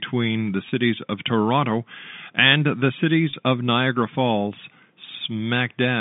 between the cities of Toronto and the cities of Niagara Falls, smack dab